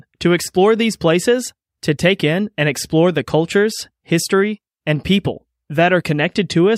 to explore these places, to take in and explore the cultures, history, and people that are connected to us